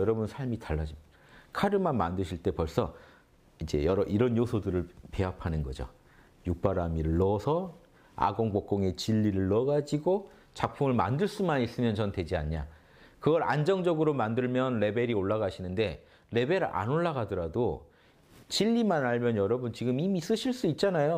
여러분 삶이 달라집니다. 카르마 만드실 때 벌써 이제 여러 이런 요소들을 배합하는 거죠. 육바람이를 넣어서 아공복공의 진리를 넣어가지고 작품을 만들 수만 있으면 전 되지 않냐. 그걸 안정적으로 만들면 레벨이 올라가시는데 레벨 안 올라가더라도 진리만 알면 여러분 지금 이미 쓰실 수 있잖아요.